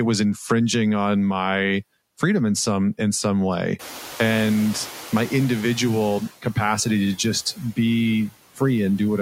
was infringing on my freedom in some in some way and my individual capacity to just be free and do whatever